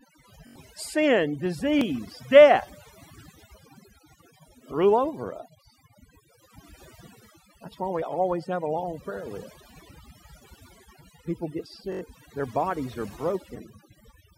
Sin, disease, death rule over us. That's why we always have a long prayer list. People get sick, their bodies are broken,